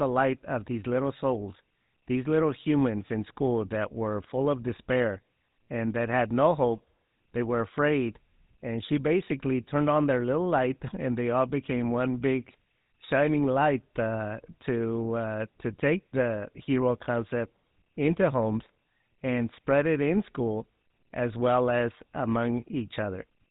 the light of these little souls, these little humans in school that were full of despair and that had no hope. They were afraid. And she basically turned on their little light and they all became one big shining light uh, to, uh, to take the hero concept into homes and spread it in school as well as among each other.